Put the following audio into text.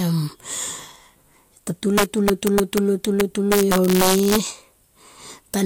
em yota tula tula tuloi e home